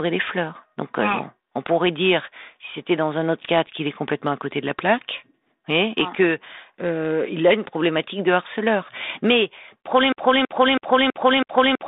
des fleurs. Donc, euh, ah. on pourrait dire, si c'était dans un autre cadre, qu'il est complètement à côté de la plaque. Hein, et ah. que euh, il a une problématique de harceleur. Mais problématique